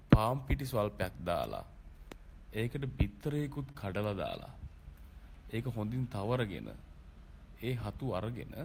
පාන් පිටි ස්වල්පයක් දාලා ඒකට බිත්තරේකුත් කඩලා දාලා ඒක හොඳින් තවරගෙන ඒ හතු අරගෙන